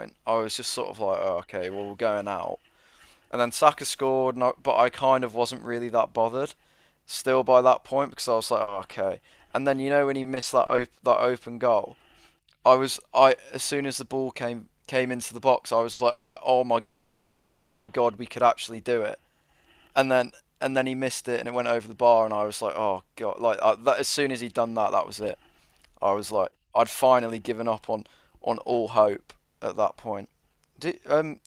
I was just sort of like, oh, okay, well we're going out. And then Saka scored, and I, but I kind of wasn't really that bothered still by that point because I was like, oh, okay. And then you know when he missed that op- that open goal, I was I as soon as the ball came came into the box, I was like, oh my god, we could actually do it and then and then he missed it and it went over the bar and I was like, oh god! Like I, that, as soon as he'd done that, that was it. I was like, I'd finally given up on on all hope at that point. Do um